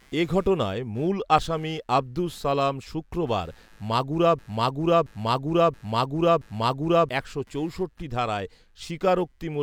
এ ঘটনায় মূল আসামী আব্দুস সালাম শুক্রবার মাগুরা একশো চৌষট্টি ধারায় স্বীকারোক্তি